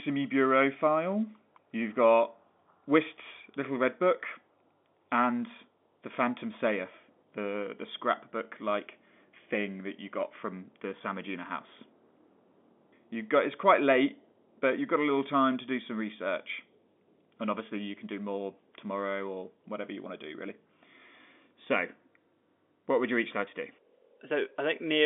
Deuxième Bureau file. You've got Whist's Little Red Book, and the Phantom Saith, the the scrapbook like thing that you got from the Samogina house. You got it's quite late, but you've got a little time to do some research, and obviously you can do more tomorrow or whatever you want to do really. So, what would you each like to do? So I think